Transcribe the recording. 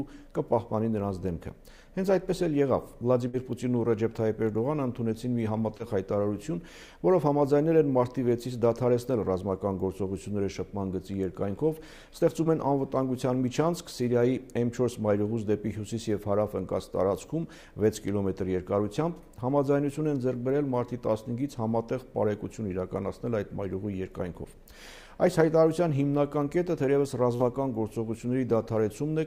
կպահպանի նրանց դեմքը։ Հենց այդպես էլ եղավ։ Վլադիմիր Պուտինն ու Ռեջեփ Թայիպ Էրդողանը ընդունեցին մի համատեղ հայտարարություն, որը որով համաձայնել են մարտի 6-ից դադարեցնել ռազմական գործողությունները շփման գծի երկայնքով, ստեղծում են անվտանգության միջանցք Սիրիայի M4 մայրուղուց դեպի հյուսիս եւ հարավ ընկած տարածքում 6 կիլոմետր երկարությամբ, համաձայնություն են ձեռք բերել մարտի 15-ից համատեղ բարեկություն իրականացնել այդ մայրուղու երկայնքով։ Այս հայտարարության հիմնական կետը թերևս ռազմական գործողությունների դադարեցումն է